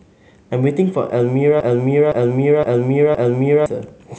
I'm waiting for Elmyra Centre